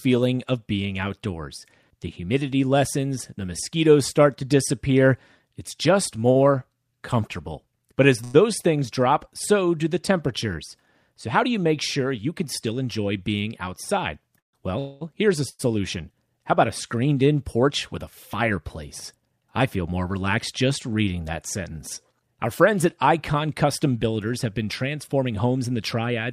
feeling of being outdoors. The humidity lessens, the mosquitoes start to disappear. It's just more comfortable. But as those things drop, so do the temperatures. So, how do you make sure you can still enjoy being outside? Well, here's a solution. How about a screened in porch with a fireplace? I feel more relaxed just reading that sentence. Our friends at Icon Custom Builders have been transforming homes in the Triad